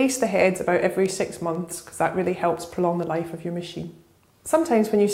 the heads about every six months because that really helps prolong the life of your machine. Sometimes when you